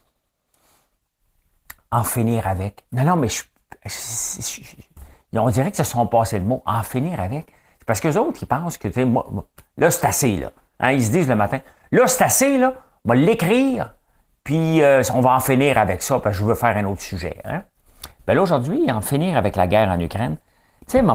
en finir avec. Non, non, mais je, on dirait que ce sont passés de mots. « en finir avec. C'est parce que les autres, ils pensent que, tu sais, moi, là, c'est assez, là. Hein, ils se disent le matin, là, c'est assez, là, on va l'écrire, puis euh, on va en finir avec ça, parce que je veux faire un autre sujet. Hein. Ben là, aujourd'hui, en finir avec la guerre en Ukraine, tu sais, à un